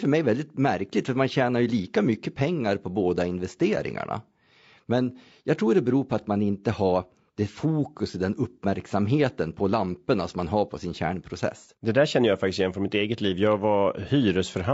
för mig väldigt märkligt, för man tjänar ju lika mycket pengar på båda investeringarna. Men jag tror det beror på att man inte har det fokus och den uppmärksamheten på lamporna som man har på sin kärnprocess. Det där känner jag faktiskt igen från mitt eget liv. Jag var hyresförhandlare